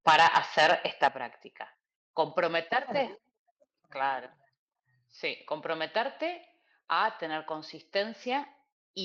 para hacer esta práctica. Claro, Comprometerte, claro, Sí, comprometerte a tener consistencia,